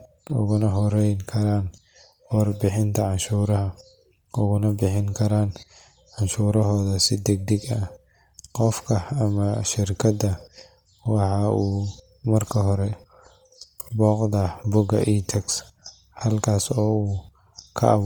iTax waa inuu marka hore